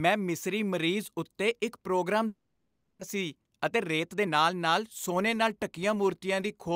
ਮੈਂ ਮਿਸਰੀ ਮਮੀਜ਼ ਉੱਤੇ ਇੱਕ ਪ੍ਰੋਗਰਾਮ ਸੀ ਅਤੇ ਰੇਤ ਦੇ ਨਾਲ ਨਾਲ ਸੋਨੇ ਨਾਲ ਢੱਕੀਆਂ ਮੂਰਤੀਆਂ ਦੀ ਖੋਜ